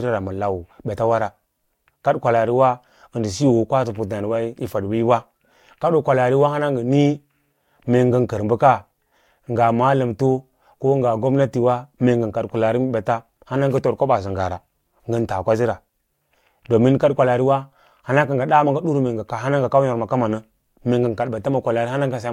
kwasira malam bets ora ra, kad kwalaariwa a nda siyo kwaso puttadiwa yi fad wiiyowa kadoo kwalaariwa hama nga nii mee ngan kar baka nga malm towa ko nga gomnati mee ngan kad kar kbaka nga malan ma bets hana nga tod kad kwallari wa hana kado maaga duru, hana nga au yorma kama na mee ngan kad bets ma kwalaari hana nga semma